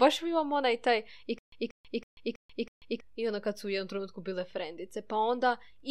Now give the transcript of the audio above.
Baš mi imam onaj taj, i i onda kad su u jednom trenutku bile frendice, pa onda